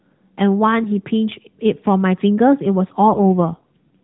and one he'd pinched it from my fingers it was all over